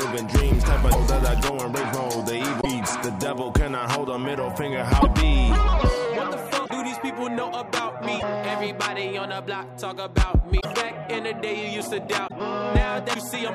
living dreams, type of that I go and break mode. The evil creeds, the devil cannot hold a middle finger, how it be? What the fuck do these people know about me? Everybody on the block talk about me day you used to doubt Now that you see I'm